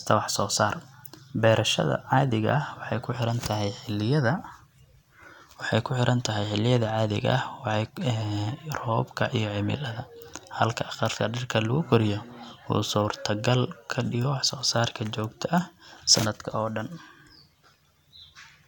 wax soo saar. Beerasgada caadiga ah waxeey kuxiran tahay xiliyada ,waxeey kuxiran tahay xiliyada caadiga ah. roobabka iyo cimilada halka aqalka dhirta lagu koriyo uu surta gal kadhigo wax soo saarka joogta ah sanadka oo dhan .